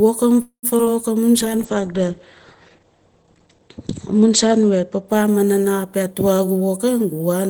wokang farawuk amun saan faadul amun saan papa maah mama di piat tuaa gu wokang gu waan